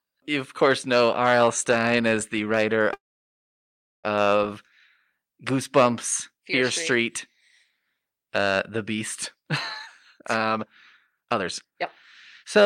You, of course, know R.L. Stine as the writer of Goosebumps, Fear, Fear Street, Street uh, The Beast, um, others. Yep. So